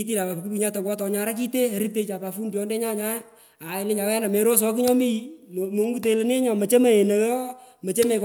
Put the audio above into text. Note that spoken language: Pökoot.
ghetyinan pat puki pukinyan tokwogho tonyara kite oruptagheha pat pundiontenya nyae aai olenchan wena meroswo kugh nyomoyi lo mongutonye lo nenyu mochomoi nye nongo